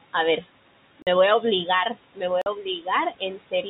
a ver, me voy a obligar, me voy a obligar en serio